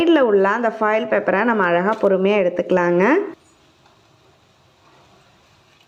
உள்ள அந்த ஃபாயில் பேப்பரை நம்ம அழகாக பொறுமையாக எடுத்துக்கலாங்க